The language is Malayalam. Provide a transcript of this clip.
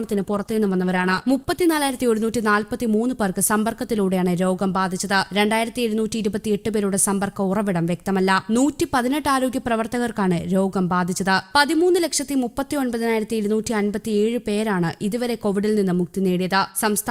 പുറത്തുനിന്ന് വന്നവരാണ് മുപ്പത്തിനാലായിരത്തി ഒരുന്നൂറ്റി നാൽപ്പത്തി മൂന്ന് പേർക്ക് സമ്പർക്കത്തിലൂടെയാണ് രോഗം ബാധിച്ചത് രണ്ടായിരത്തി എഴുന്നൂറ്റി ഇരുപത്തിയെട്ട് പേരുടെ സമ്പർക്ക ഉറവിടം വ്യക്തമല്ല നൂറ്റി പതിനെട്ട് ആരോഗ്യ പ്രവർത്തകർക്കാണ് രോഗം ബാധിച്ചത് പതിമൂന്ന് ലക്ഷത്തി മുപ്പത്തി ഒൻപതിനായിരത്തി ഇരുന്നൂറ്റി അൻപത്തിയേഴ് പേരാണ് ഇതുവരെ കോവിഡിൽ നിന്ന് മുക്തി നേടിയത് സംസ്ഥാനത്തെ